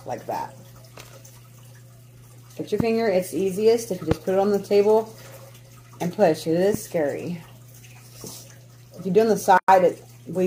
like that. Get your finger. It's easiest if you just put it on the table and push. It is scary. If you do on the side, it bleeds